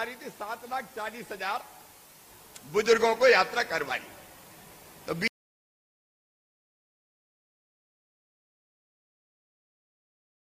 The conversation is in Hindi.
रही थी सात लाख चालीस हजार बुजुर्गों को यात्रा करवाई तो बीच